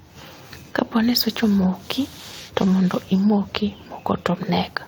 Kaponi swich omoki to mondo imoki moko to neg